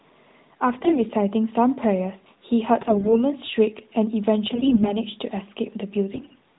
after reciting some prayers he heard a woman's shriek and eventually managed to escape the building